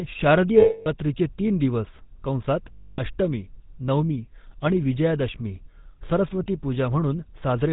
शारदीय नवरात्रीचे तीन दिवस कंसात अष्टमी, नवमी आणि विजयादशमी सरस्वती पूजा म्हणून साजरे